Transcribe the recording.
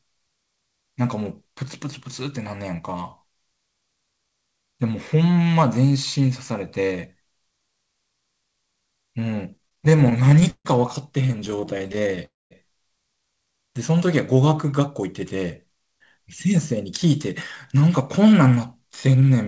なんかもうプツプツプツってなんねやんか。でもほんま全身刺されて、うん。でも何か分かってへん状態で、で、その時は語学学校行ってて、先生に聞いて、なんかこんなんなってんねん